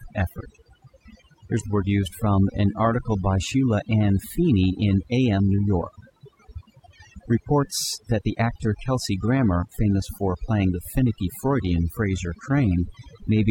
effort. Here's the word used from an article by Sheila Anne Feeney in AM New York reports that the actor Kelsey Grammer, famous for playing the finicky Freudian Frasier Crane, may be